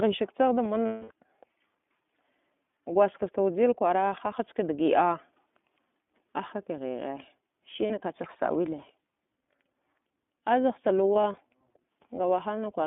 sghisagchaghda mana gwadjgaft wujil kwara hah skada giəa ahak ghighe sine kachagh sawile azaghcha luwa nga wahalna